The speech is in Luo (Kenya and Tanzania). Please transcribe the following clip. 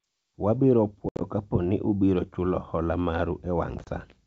wabiro puoyo kapo ni ubiro chulo hola maru e wang' saa